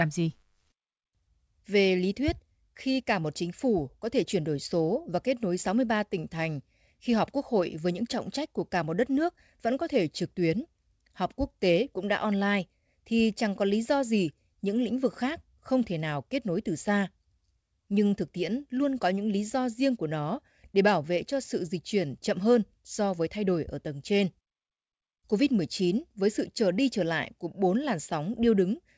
làm gì? Về lý thuyết, khi cả một chính phủ có thể chuyển đổi số và kết nối 63 tỉnh thành, khi họp quốc hội với những trọng trách của cả một đất nước vẫn có thể trực tuyến, họp quốc tế cũng đã online, thì chẳng có lý do gì những lĩnh vực khác không thể nào kết nối từ xa. Nhưng thực tiễn luôn có những lý do riêng của nó để bảo vệ cho sự dịch chuyển chậm hơn so với thay đổi ở tầng trên. COVID-19 với sự trở đi trở lại của bốn làn sóng điêu đứng,